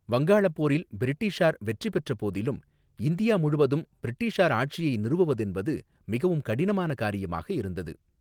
வங்காளப்போரில் பிரிட்டிஷார் வெற்றிப் பெற்ற போதிலும் இந்தியா முழுவதும் பிரிட்டிஷார் ஆட்சியை நிறுவுவதென்பது மிகவும் கடினமான காரியமாக இருந்தது.